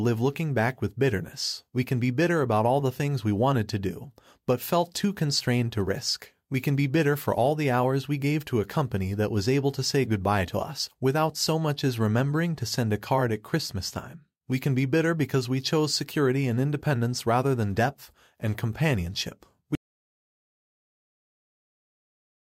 live looking back with bitterness. We can be bitter about all the things we wanted to do, but felt too constrained to risk. We can be bitter for all the hours we gave to a company that was able to say goodbye to us without so much as remembering to send a card at Christmas time. We can be bitter because we chose security and independence rather than depth and companionship. We